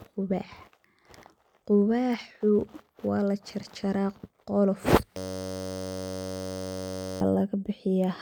quwax. Quwaxu walajarjara aya lagabixiya